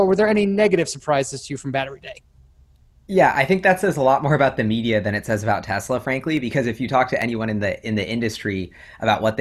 were there any negative surprises to you from Battery Day? Yeah, I think that says a lot more about the media than it says about Tesla, frankly. Because if you talk to anyone in the in the industry about what